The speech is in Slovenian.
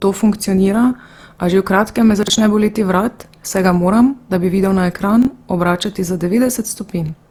To funkcionira, a že v kratkem me začne boleti vrat, saj ga moram, da bi videl na ekran, obračati za devetdeset stopinj.